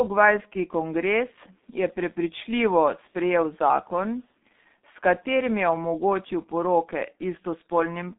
Urugvajski kongres je prepričljivo sprejel zakon, s katerim je omogočil poroke istospolnim